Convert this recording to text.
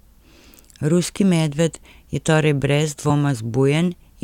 Ruski medved je torej brez dvoma zbujen